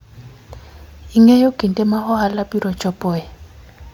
ing'eyo kinde ma ohala biro chopoe